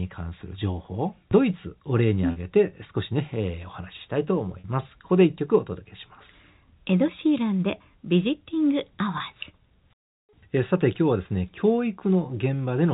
に関する情報ドイツを例に挙げて少しね、うん、えー、お話ししたいと思いますここで一曲お届けしますエド・シーランでビジッティング・アワーズえさて今日はですね教育の現場での